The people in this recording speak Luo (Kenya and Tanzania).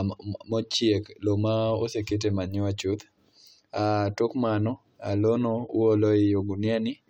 mochiek lowo mosekete manyiwa chuth. Tok mano, lowono uolo ei ogunia,